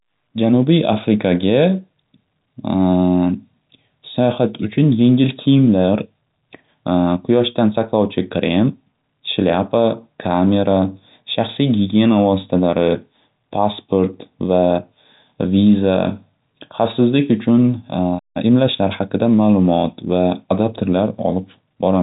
Janubiy afrikaga sayohat uchun yengil kiyimlar quyoshdan saqlovchi krem, shlyapa, kamera, shaxsiy gigiyena vositalari, passport va viza, xavfsizlik uchun emlashlar haqida ma'lumot va adapterlar olib